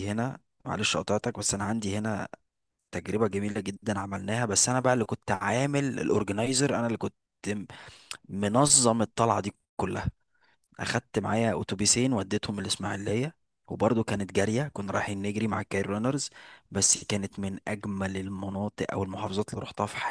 هنا معلش قطعتك بس انا عندي هنا تجربه جميله جدا عملناها بس انا بقى اللي كنت عامل الاورجنايزر انا اللي كنت م- منظم الطلعه دي كلها اخدت معايا اتوبيسين وديتهم الاسماعيليه وبرضه كانت جاريه كنا رايحين نجري مع الكاير رانرز بس كانت من اجمل المناطق او المحافظات اللي رحتها في